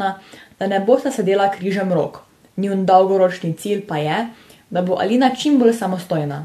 da ne bosta sedela križem rok, njun dolgoročni cilj pa je, da bo Alina čim bolj samostojna.